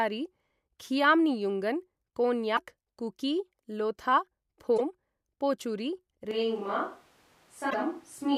Khiamniungan, Konyak, Kuki, Lotha, Phom, Pochury, Rengma, Sangtam, Sumi,